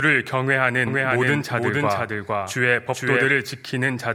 주를 경외하는 모든 자들과 주의 법도들을 지키는